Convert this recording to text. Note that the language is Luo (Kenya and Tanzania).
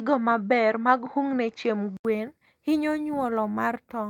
gigo maber mag hungne chiemb gwen hinyo nyuolo mag tong